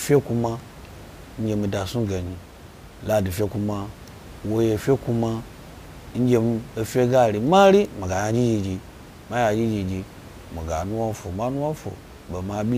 efe kuma nɗye mi dasnu ge yna. Ladi fe kuma wo yi efe kuma nɗye efe ga ri mari, ma ynaɗyi ɗyi, mi ga nwna fu be ma abi